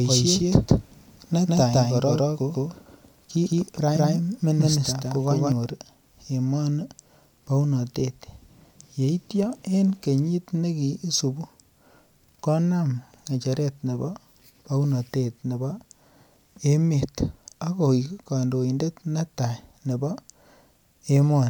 boisiet netai ko ki prime minister kokanyor emoni baunatet, yeitia en kenyit nekiisubu, konam ng'echeret nebo baunatet nebo emeet akoik akoek kandoindet netai nebo emoni.